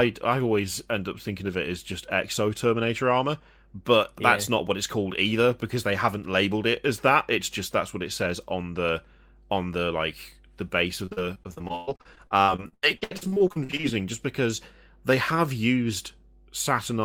I I always end up thinking of it as just EXO Terminator armor but that's yeah. not what it's called either because they haven't labeled it as that. It's just that's what it says on the on the like the base of the of the model. Um, it gets more confusing just because they have used saturnine